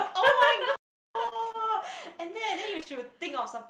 oh-my-god and then and then you should think of something